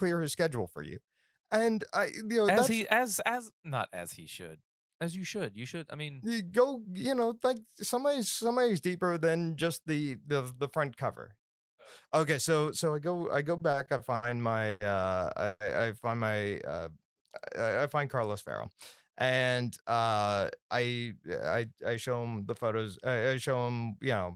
clear his schedule for you. And I, you know, as he as as not as he should, as you should. You should. I mean, you go. You know, like somebody's somebody's deeper than just the the the front cover. Okay, so so I go I go back. I find my uh I I find my uh I, I find Carlos Ferro and uh, I uh, I I show him the photos. I, I, show him, you know,